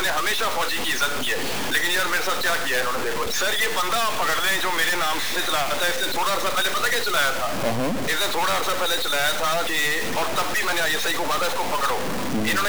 मैंने हमेशा फौजी की इज्जत की है लेकिन यार मेरे साथ क्या किया है इन्होंने देखो सर ये बंदा आप पकड़ लें जो मेरे नाम से चलाया था इसने थोड़ा अरसा पहले पता क्या चलाया था uh-huh. इसने थोड़ा अरसा पहले चलाया था कि और तब भी मैंने आईएसआई को कहा था इसको पकड़ो uh-huh. इन्होंने